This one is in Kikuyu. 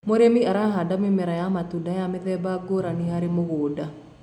mũrĩmi arahanda mĩmera ya matunda ya mithemba nguranĩ harĩ mũgũnda